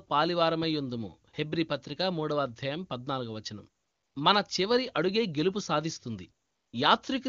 పాలివారమయ్యుందుము హెబ్రి పత్రిక మూడవ అధ్యాయం పద్నాలుగవ వచనం మన చివరి అడుగే గెలుపు సాధిస్తుంది యాత్రికుని